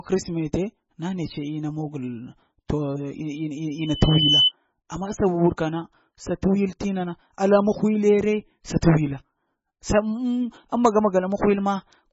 krismete na netse ina moyel eh to in-in-in na t'wiyi laa. Amma sa wurka na sa t'wiyel tina na alli maghwil re sa t'wiyəlo sa pm mamagr magal maghwil ma,